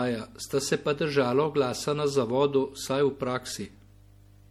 dodaja:"Sta se pa držala oglasa na zavodu, vsaj v praksi.